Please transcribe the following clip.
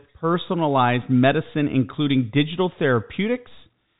personalized medicine, including digital therapeutics,